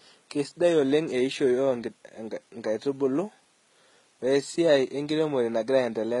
Keisidai oleng eishoi oo nkaitubulu oesiai enkiremore nagira aendelea